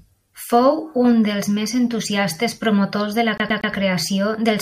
Fou un dels més entusiastes promotors de la creació del